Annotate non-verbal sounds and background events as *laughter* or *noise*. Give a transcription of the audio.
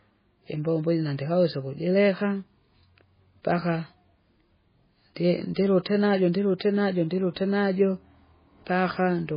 Imbombo iji nandikawesa ukujileka, mpaka, ndi- ndulute najo ndilute najo ndilute najo, *noise* mpaka